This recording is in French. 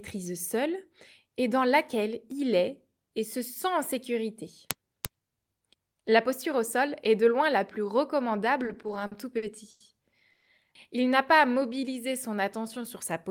maîtrise seul et dans laquelle il est et se sent en sécurité. La posture au sol est de loin la plus recommandable pour un tout petit. Il n'a pas à mobiliser son attention sur sa posture